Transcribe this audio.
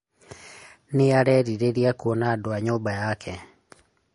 Nĩ arerirĩria kuona andũ a nyũmba yake.